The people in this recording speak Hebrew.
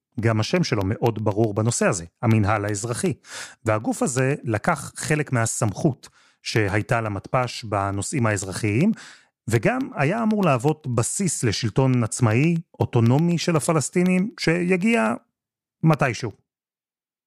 גם השם שלו מאוד ברור בנושא הזה, המינהל האזרחי. והגוף הזה לקח חלק מהסמכות שהייתה למתפ"ש בנושאים האזרחיים, וגם היה אמור להוות בסיס לשלטון עצמאי, אוטונומי של הפלסטינים, שיגיע מתישהו.